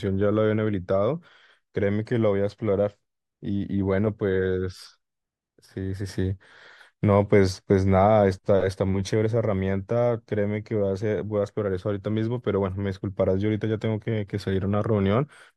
ya la habían habilitado. Créeme que lo voy a explorar. Y, y bueno, pues sí, sí, sí. No, pues, pues nada, está, está muy chévere esa herramienta. Créeme que voy a hacer, voy a explorar eso ahorita mismo, pero bueno, me disculparás, yo ahorita ya tengo que, que salir a una reunión,